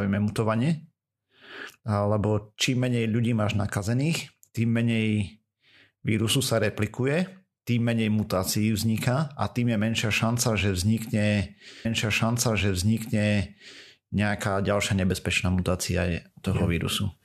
mutovanie. Lebo čím menej ľudí máš nakazených, tým menej vírusu sa replikuje, tým menej mutácií vzniká a tým je menšia šanca, že vznikne nejaká ďalšia nebezpečná mutácia toho ja. vírusu.